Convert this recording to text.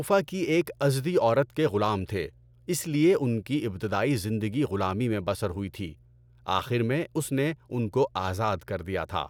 کوفہ کی ایک ازدی عورت کے غلام تھے، اس لیے ان کی ابتدائی زندگی غلامی میں بسر ہوئی تھی۔ آخر میں اس نے ان کو آزاد کر دیا تھا۔